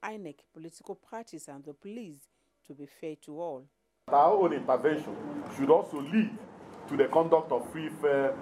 INEC, political parties and the police, to be fair to all. Our own intervention should also lead to the conduct of free, fair